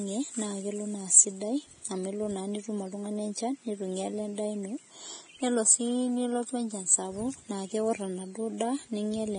naa sidai naa torono sii amuu kelo nesha enchan sapuk ninyal endaa nelo sii nesha enaitobir aa taa miinyal